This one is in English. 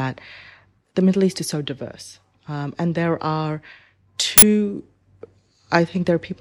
that the Middle East is so diverse, um, and there are two I think there are people